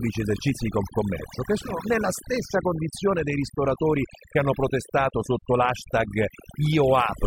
Pubblici Esercizi di Confcommercio, che sono nella stessa condizione dei ristoratori che hanno protestato sotto l'hashtag io apro.